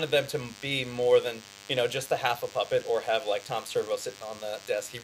them to be more than you know just the half a puppet or have like Tom Servo sitting on the desk. He